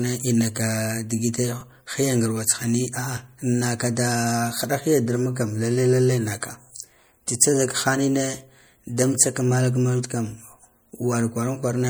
kwarane da ɗigite higa ngarwa tsihani a'a annaka da hiɗa higa darmuk kan lalle lalle naka tsitsa zik hanine dan mitsa ka mal maludu kam war kwaran kwarane